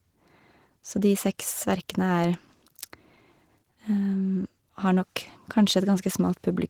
Så de seks verkene er har nok kanskje et ganske smalt publikum.